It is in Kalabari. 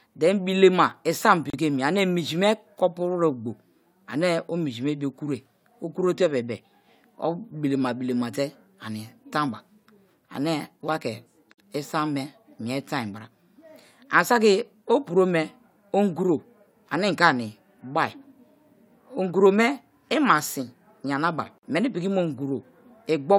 Then bi̱le̱ma isam pliki emi ane minji me kopuwere ogbo ane o minji me kopuwere rotebebe-e o bilema bilemate ani tan ba ane wake̱ isam me mie fan bira. Ani saki opuro me ongura ane inkari bia onguro me i ma sin yanaba meni piki mu onguru igbo